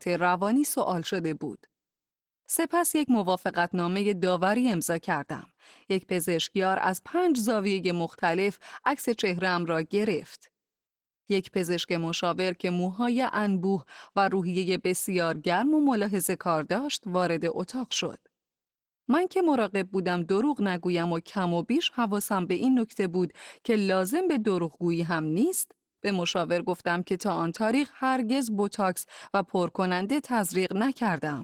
روانی سوال شده بود. سپس یک نامه داوری امضا کردم. یک پزشکیار از پنج زاویه مختلف عکس چهرم را گرفت. یک پزشک مشاور که موهای انبوه و روحیه بسیار گرم و ملاحظه کار داشت وارد اتاق شد. من که مراقب بودم دروغ نگویم و کم و بیش حواسم به این نکته بود که لازم به دروغگویی هم نیست، به مشاور گفتم که تا آن تاریخ هرگز بوتاکس و پرکننده تزریق نکردم